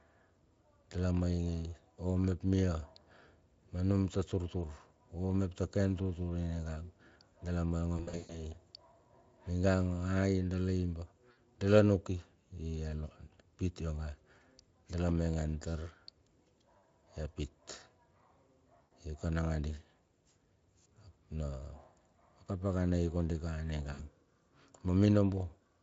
dala maige i o mep mia ma num susur sup o mep ta ken turtur yonge ka, dala mamaige i ninga a dala iba dala nuk i anuk pit yonga dala maingan tar da pit ika nagandi me na pakapakana ma minobo.